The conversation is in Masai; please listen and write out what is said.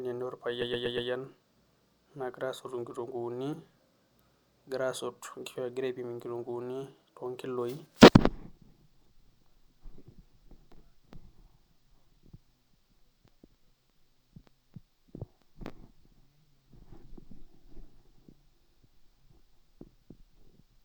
ena orpayian, naagira aasotu nkitunkuuni, egira asot, nkitunkuuni tolkiloi,